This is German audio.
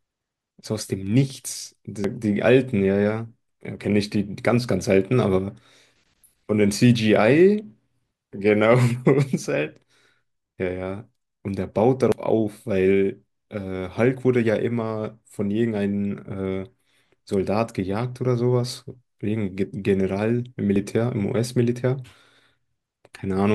So aus dem Nichts. Diese, die alten, ja, ja. Ja, kenne nicht die ganz, ganz alten, aber von den CGI, genau, von uns halt. Ja, ja. Und er baut darauf auf, weil äh, Hulk wurde ja immer von irgendeinem äh, Soldat gejagt oder sowas. Irgendein Ge- General im Militär, im US-Militär. Keine Ahnung,